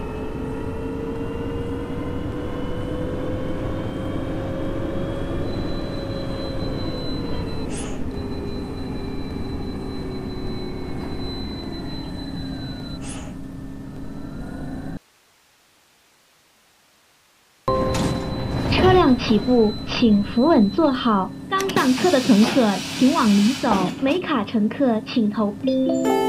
起步，请扶稳坐好。刚上车的乘客，请往里走。没卡乘客，请投币。